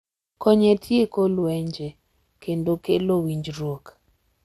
Kony e tieko lwenje kendo kelo winjruok.